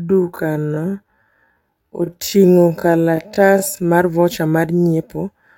dukano oting'o kalatas mar voucher mar nyiepo